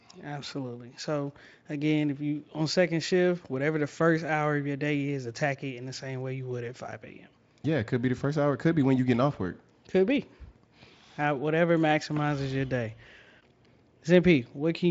Absolutely. So again, if you on second shift, whatever the first hour of your day is, attack it in the same way you would at 5 a.m. Yeah, it could be the first hour. It could be when you getting off work. Could be whatever maximizes your day. ZP, what can